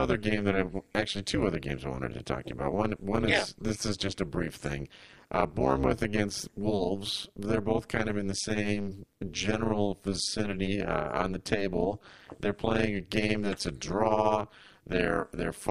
other game that I actually two other games I wanted to talk to you about. One one is yeah. this is just a brief thing. Uh, Bournemouth against Wolves. They're both kind of in the same general vicinity uh, on the table. They're playing a game that's a draw. They're they're